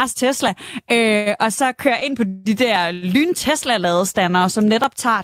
Tesla, øh, og så køre ind på de der lyn-Tesla-ladestandere, som netop tager et